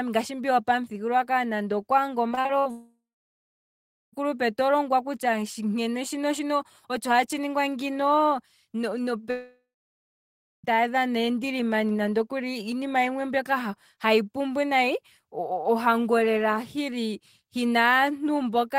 mbi yopamuthigululwa kalo, nande okwaanga omalovu, wulinaakulupe to longwa kutya nkene shino otsho hatshi ningwa ngino, nopeehango taya dhana eendilimani, iinima mboka hayi pumbu lela, ohango lela hina aantu mboka